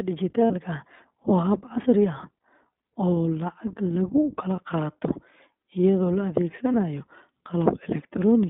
dijitaalka ah waa hab casri ah oo lacag lagu kala qaato iyadoo la adeegsanayo qalabka elektaroonigga